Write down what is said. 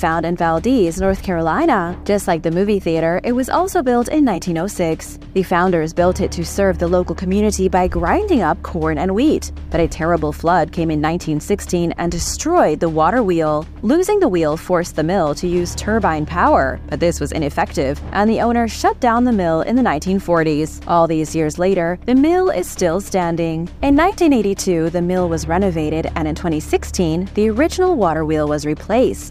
found in Valdese, North Carolina. Just like the movie theater, it was also built in 1906. The founders built it to serve the local community by grinding up corn and wheat. But a terrible flood came in 1916 and destroyed the water wheel. Losing the wheel forced the mill to use turbine power, but this was ineffective, and the owner shut down the mill in the 1940s. All these years later, the mill is still standing. In 1982, the mill was renovated, and in 2016, the original water wheel was replaced.